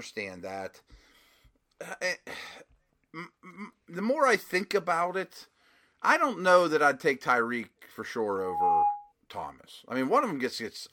understand that. Uh, eh, the more I think about it, I don't know that I'd take Tyreek for sure over Thomas. I mean, one of them gets gets